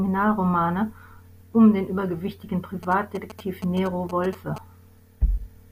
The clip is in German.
Kriminalromane um den übergewichtigen Privatdetektiv Nero Wolfe.